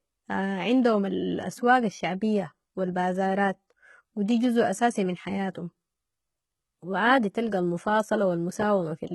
عندهم ال اسواق الشعبية و البازارات و دي جزو اساسي من حياتهم و عادي تلقي المفاصلة و المساومة في ال